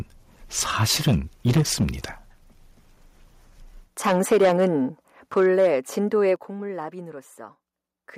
사실은 이랬습니다. 장세량은 본래 진도의 곡물 납빈으로서그